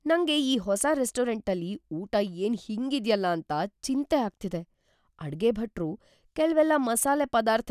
ನಂಗೆ ಈ ಹೊಸ ರೆಸ್ಟೋರೆಂಟಲ್ಲಿ ಊಟ ಏನ್ ಹೀಗಿದ್ಯಲ್ಲ ಅಂತ ಚಿಂತೆ ಆಗ್ತಿದೆ. ಅಡ್ಗೆ ಭಟ್ರು ಕೆಲ್ವೆಲ್ಲ ಮಸಾಲೆ ಪದಾರ್ಥಗಳ್ನ